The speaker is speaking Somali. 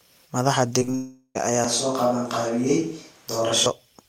Madaxda degmooyinka ayaa soo qaban qaabiyay doorasho.